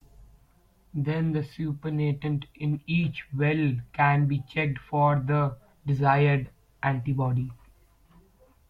Then the supernatant in each well can be checked for the desired antibody.